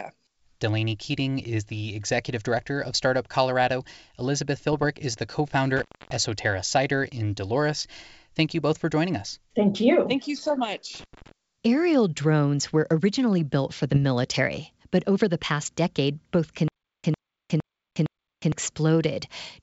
Delaney Keating is the executive director of Startup Colorado. Elizabeth Philbrick is the co founder Esoterra Cider in Dolores. Thank you both for joining us. Thank you. Thank you so much. Aerial drones were originally built for the military, but over the past decade, both exploded.